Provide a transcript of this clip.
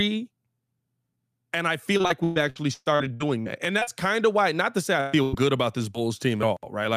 And I feel like we've actually started doing that. And that's kind of why, not to say I feel good about this Bulls team at all, right? Like,